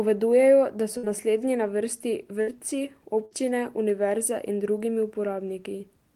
Napovedujejo, da so naslednji na vrsti vrtci, občine, univerze in drugimi uporabniki.